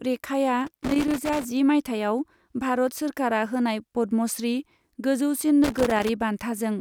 रेखाया नैरोजा जि माइथायाव भारत सोरखारआ होनाय पद्मश्री, गोजौसिन नोगोरारि बान्थाजों